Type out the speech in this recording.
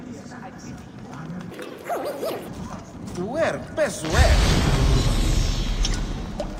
Holy here? Where, best where?